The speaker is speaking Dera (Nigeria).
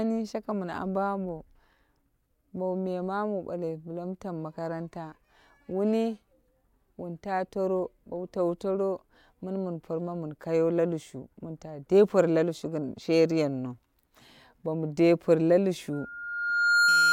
shaka min ambo mu bo miya mamu wu bale bla mu tamu makaranta, wuni wun ta toro bou tau toro mini min porma min kayo la lushu mun ta de pori la lushu ginm sheriyanno, bomu de pori la lushu min